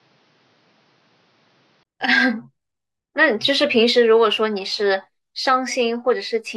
那你就是平时如果说你是伤心或者是情